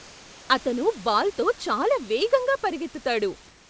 అతను బాల్తో చాలా వేగంగా పరిగెత్తుతాడు!